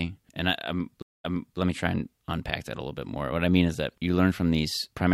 And I, let me try and unpack that a little bit more. What I mean is that you learn from these